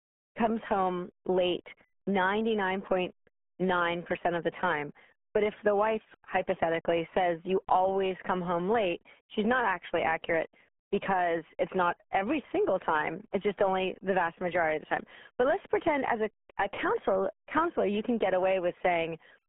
comes home late 99.9% of the time. But if the wife hypothetically says you always come home late, she's not actually accurate because it's not every single time. It's just only the vast majority of the time. But let's pretend as a, a counselor counselor, you can get away with saying,